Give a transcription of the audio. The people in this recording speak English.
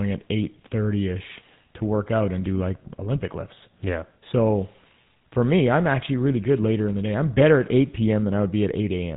at 8.30 ish to work out and do like Olympic lifts. Yeah. So for me, I'm actually really good later in the day. I'm better at 8 p.m. than I would be at 8 a.m.